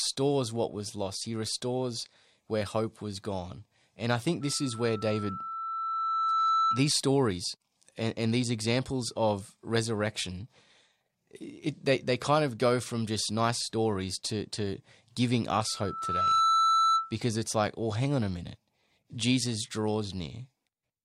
restores what was lost. He restores where hope was gone. And I think this is where David these stories and, and these examples of resurrection it, they, they kind of go from just nice stories to, to giving us hope today because it's like, oh, hang on a minute. Jesus draws near.